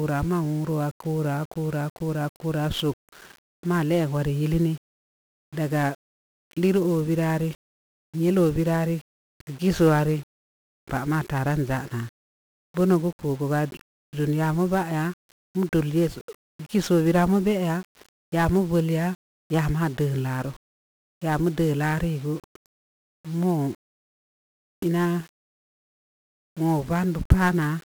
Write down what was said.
ra-makankura-manwuruwa-kura-kura-kura-kura su malə wa warə nii daga lə rəgue wərarə ləlo wəra rə rjiesu anə pama taran ndzana'a bunugae kue rə rənə umba a untul le so kie so vera mu bə ya'a mungue le ja'a madə lara yamu də la rə hu mu ii na ma vandə pa'ana.